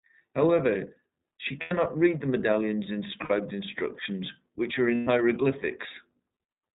However, she cannot read the medallion's inscribed instructions, which are in hieroglyphics.